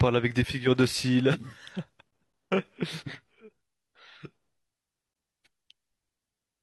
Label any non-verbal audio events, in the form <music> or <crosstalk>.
parle avec des figures de style. <laughs>